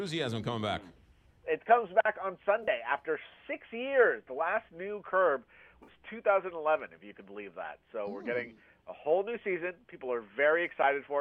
Enthusiasm coming back? It comes back on Sunday after six years. The last new Curb was 2011, if you can believe that. So Ooh. we're hmm. getting a whole new season. People are very excited for